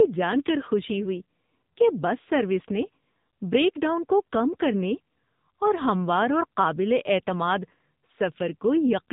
جان کر خوشی ہوئی کہ بس سروس نے بریک ڈاؤن کو کم کرنے، اور ہموار اور قابل اعتماد سفر کو یقینی